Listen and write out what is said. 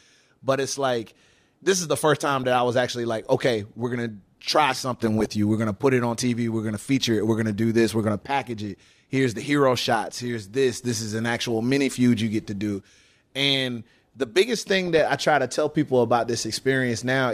But it's like this is the first time that I was actually like, okay, we're gonna try something with you. We're going to put it on TV. We're going to feature it. We're going to do this. We're going to package it. Here's the hero shots. Here's this. This is an actual mini feud you get to do. And the biggest thing that I try to tell people about this experience now